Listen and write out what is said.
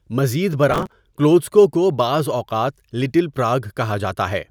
مزید برآں، کلودزکو کو بعض اوقات 'لٹل پراگ' کہا جاتا ہے۔